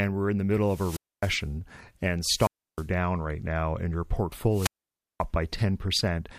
and we're in the middle and down right now and your portfolio by 10%